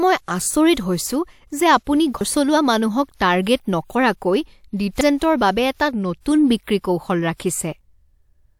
মই আচৰিত হৈছো যে আপুনি চলোৱা মানুহক টাৰ্গেট নকৰাকৈ ডিটাৰ্জেণ্টৰ বাবে এটা নতুন বিক্ৰী কৌশল ৰাখিছে।